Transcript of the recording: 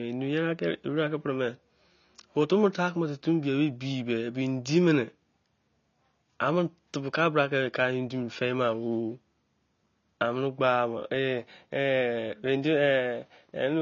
ofimi geri. di mene. tein son ke endi fei ma oh,